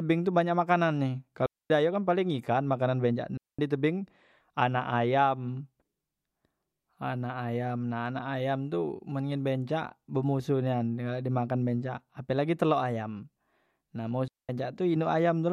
tebing tu banyak makanan nye, kalu ayo kan paling ikan makanan bencak men di tebing anak ayam, anak ayam nah anak ayam tu men ngan bencak bemosoh nian galak di makan bencak apelagi telok ayam nah musoh bencok tu induk ayam tu